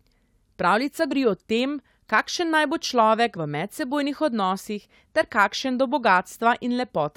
Pravljica govori o tem, kakšen naj bo človek v medsebojnih odnosih ter kakšen do bogastva in lepot